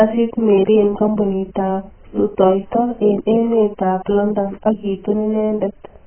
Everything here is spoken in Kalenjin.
kazi Mary eng kampunit ab sutoito eng eme ab London ak kitun inendet